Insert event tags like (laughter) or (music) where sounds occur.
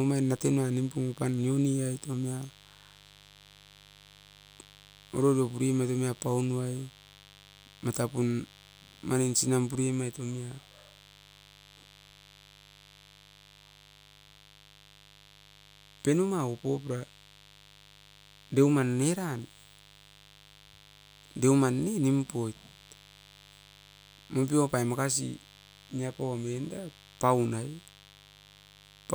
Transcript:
natunan nim pum apan keken, nem davan ororio pure mait paunua o sinan pure mait omimia. (noise) (unintelligible) Deuman neran, deuman nim poit. Nia panam era paun ai